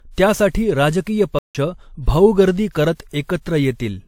त्यासाठी राजकीय पक्ष भाऊगर्दी करत एकत्र येतील.